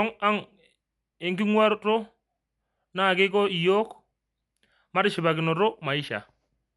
ang' enkunguaroto naa keiko yiok matishipakinoto maisha.